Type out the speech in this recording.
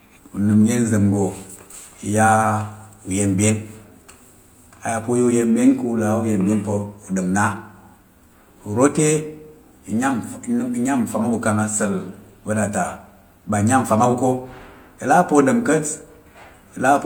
unəm uyənzəm ngo iya uyənbyən. Aya pa uya uyənbyən ku a uyənbyən pa u dom na. Nro tə inyam nfam abu kang a səl vanata inyam nfam abu ka. Ila abu pa odom kat